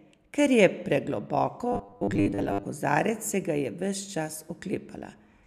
Ker je pregloboko pogledala v kozarec, se ga je ves čas oklepala.